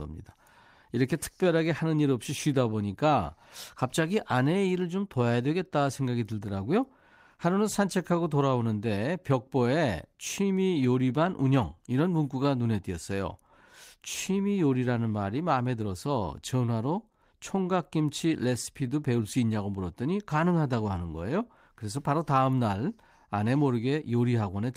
정도입니다. 이렇게 특별하게 하는 일 없이 쉬다 보니까 갑자기 아내의 일을 좀 도와야 되겠다 생각이 들더라고요. 하루는 산책하고 돌아오는데 벽보에 취미 요리반 운영 이런 문구가 눈에 띄었어요. 취미 요리라는 말이 마음에 들어서 전화로 총각김치 레시피도 배울 수 있냐고 물었더니 가능하다고 하는 거예요. 그래서 바로 다음 날 아내 모르게 요리 학원에